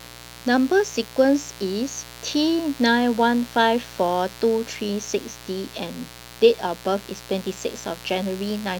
Number sequence IS T nine one five four two three six D and Date of birth IS twenty six of January ninteen